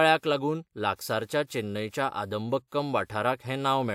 तळ्याक लागून लागसारच्या चेन्नईच्या आदमबक्कम वाठाराक हें नांव मेळ्ळां.